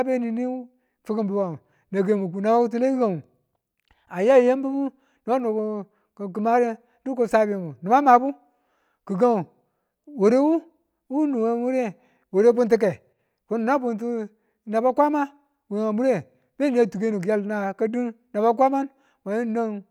abeninin fikumangu naba ki̱tule gi̱gang ngu ayan yanbibu niba no ki̱madu ko safimu nibu a mabu gi̱gan warewu wunin naba bunti̱ke mwa buntu naba kwama we nga mure beni ya tukeni̱yadin naba kwama we nang